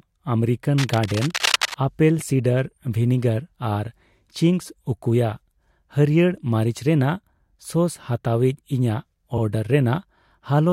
American garden apple cider vinegar ᱟᱨ Ching's ᱩᱠᱩᱭᱟᱜ ᱦᱟᱹᱲᱭᱟᱹᱨ ᱢᱟᱹᱨᱤᱪ ᱨᱮᱱᱟᱜ ᱥᱚᱥ ᱦᱟᱛᱟᱣᱤᱡᱽ ᱤᱧᱟᱜ ᱚᱰᱟᱨ ᱨᱮᱱᱟᱜ ᱦᱟᱞᱚᱛ